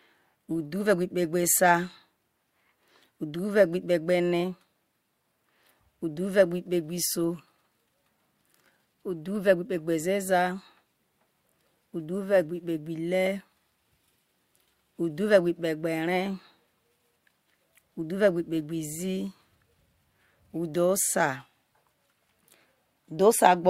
udhuvegbo ikpe gbe esa udhuregbo ikpe bene udhuregbe kpegbiso udhure gbe kpe gbo ezeza udhure gbe ikpe gbi le udhuregbe ikpe gbo ere udhuregbe ikpe gbo izi udhosa udhosa gbe